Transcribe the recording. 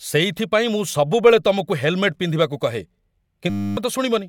ସେଇଥିପାଇଁ ମୁଁ ସବୁବେଳେ ତମକୁ ହେଲମେଟ ପିନ୍ଧିବାକୁ କହେ, କିନ୍ତୁ ତ ଶୁଣିବନି ।